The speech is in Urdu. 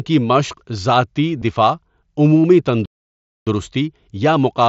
کی مشق ذاتی دفاع، عمومی تندرستی یا مقابلے